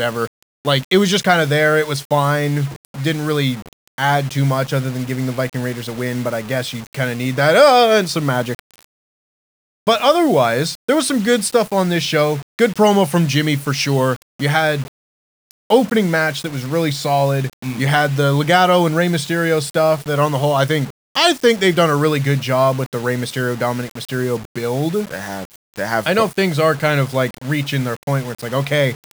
whatever, like it was just kind of there. It was fine. Didn't really add too much other than giving the Viking Raiders a win, but I guess you kind of need that. Oh, and some magic. But otherwise, there was some good stuff on this show. Good promo from Jimmy for sure. You had opening match that was really solid. Mm. You had the Legado and Rey Mysterio stuff that on the whole I think I think they've done a really good job with the Rey Mysterio Dominic Mysterio build. They have. They have. I know but- things are kind of like reaching their point where it's like, okay,